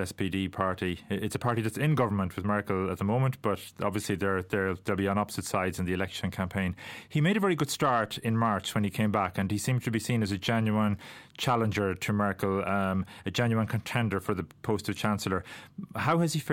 SPD party. It's a party that's in government with Merkel at the moment, but obviously they're, they're, they'll be on opposite sides in the election campaign. He made a very good start in March when he came back, and he seemed to be seen as a genuine challenger to Merkel, um, a genuine contender for the post of Chancellor. How has he